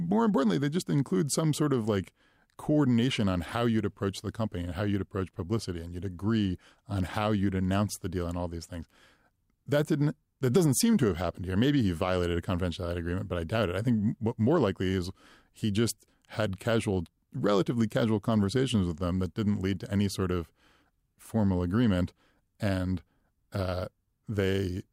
more importantly, they just include some sort of like coordination on how you'd approach the company and how you'd approach publicity, and you'd agree on how you'd announce the deal and all these things. That didn't. That doesn't seem to have happened here. Maybe he violated a confidentiality agreement, but I doubt it. I think what more likely is he just had casual, relatively casual conversations with them that didn't lead to any sort of formal agreement, and uh, they